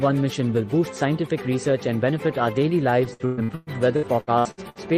mission will boost scientific research and benefit our daily lives through improved weather forecasts, space